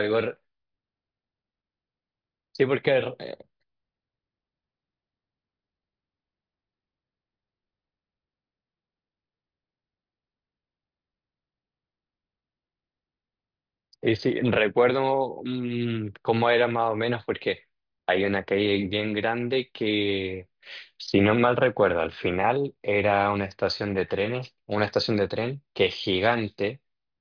algo. re- Sí, porque Y sí, recuerdo mm, cómo era más o menos porque hay una calle bien grande que, si no mal recuerdo, al final era una estación de trenes, una estación de tren que es gigante